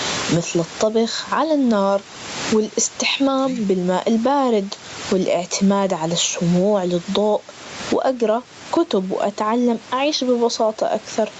مثل الطبخ على النار, والإستحمام بالماء البارد, والإعتماد على الشموع للضوء, وأقرا كتب, وأتعلم أعيش ببساطة أكتر,